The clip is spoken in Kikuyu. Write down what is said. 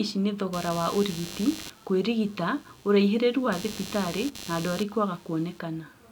ici ni ta thogora wa ũrigiti, kũĩrigita, ũraihĩrĩru wa thibitarĩ na ndwari kwaga kuoneka